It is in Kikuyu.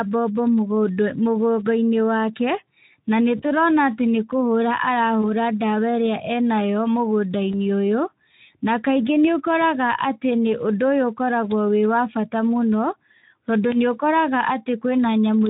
mbombo mũgongo-inĩ wake na nĩ tũrona atĩ nĩ kũhũra arahũra dawa ĩrĩa enayo mũgũnda-inĩ ũyũ, na kaingĩ nĩ ũkoraga atĩ ũndũ ũyũ nĩ ũkoragwo wĩ wa bata mũno tondũ nĩ ũkũroga kwĩna nyamũ